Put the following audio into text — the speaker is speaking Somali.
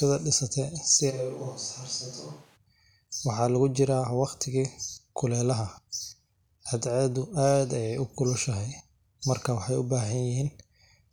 dhisate si ay u ahoos harsato. Waxaa lagu jira waqtigii kuleelaha, hadceedu aad ayay u kulushahay markaan waxay u baahan yihiin